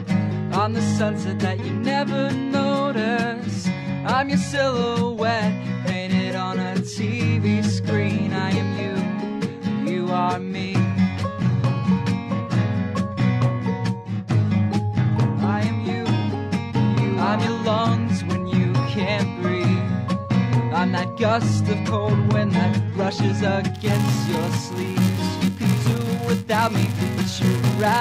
On the sunset that you never notice I'm your silhouette painted on a TV screen I am you, you are me I am you, I'm your lungs when you can't breathe I'm that gust of cold wind that brushes against your sleeves. You can without me, but you'd